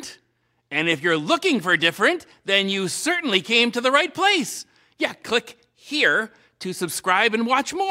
And if you're looking for different, then you certainly came to the right place. Yeah, click here to subscribe and watch